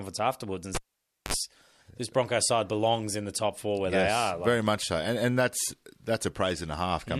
conference afterwards and this this Bronco side belongs in the top four where yes, they are. Like, very much so, and and that's that's a praise and a half coming